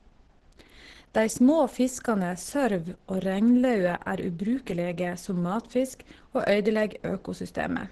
Dei små fiskane sørv og regnlaue er ubrukelege som matfisk og øydelegg økosystemet.